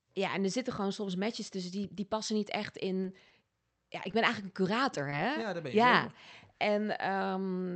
ja, en er zitten gewoon soms matches tussen die, die passen niet echt in. Ja, ik ben eigenlijk een curator, hè? Ja, daar ben je. Ja. En ehm,